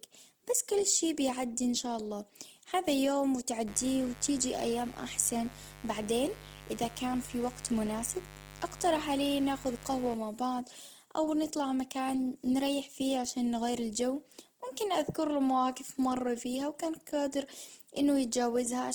بس كل شي بيعدي ان شا الله. هذا يوم وتعديه وتيجي ايام احسن بعدين اذا كان في وقت مناسب. اقترح عليه ناخد قهوة مع بعض او نطلع مكان نريح فيه عشان نغير الجو ممكن اذكر له مواقف مر فيها وكانت قادر انه يتجاوزها